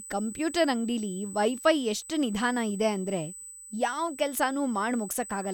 computer ಅಂಗ್ಡಿಲಿ wifi ಎಷ್ಟ್ ನಿಧಾನ ಇದೆ ಅಂದ್ರೆ ಯಾವ್ ಕೆಲ್ಸನೂ ಮಾಡ್‌ ಮುಗ್ಸಕ್ಕಾಗಲ್ಲ